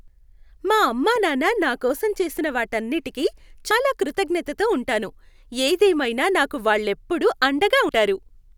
మా అమ్మా నాన్న నా కోసం చేసిన వాటన్నిటికీ చాలా కృతజ్ఞతతో ఉంటాను. ఏదేమైనా నాకు వాళ్లెప్పుడూ అండగా ఉంటారు.